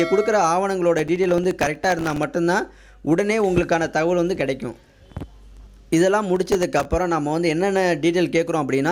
கொடுக்குற ஆவணங்களோட டீட்டெயில் வந்து கரெக்டாக இருந்தால் மட்டும்தான் உடனே உங்களுக்கான தகவல் வந்து கிடைக்கும் இதெல்லாம் முடித்ததுக்கப்புறம் நம்ம வந்து என்னென்ன டீட்டெயில் கேட்குறோம் அப்படின்னா